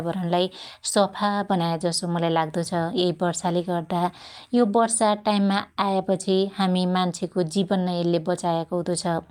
वातावरणालाई सफा बनाया जसो मुलाइ लाग्दो छ । यै वर्षाले गर्दा यो वर्षा टाइममा आयापछि हामि मान्छेको जिवन नै यल्ले बचायाको हुदो छ